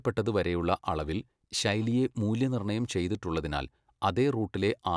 'മോശപ്പെട്ടത്' വരെയുള്ള അളവിൽ ശൈലിയെ മൂല്യനിർണയം ചെയ്തിട്ടുള്ളതിനാൽ, അതേ റൂട്ടിലെ